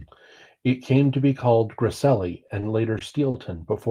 It came to be called Grasselli, and later Steelton, before